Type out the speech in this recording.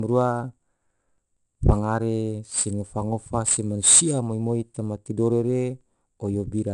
mrua fangare se ngofa ngofa se mansia moi moi toma tidore re oyo bira.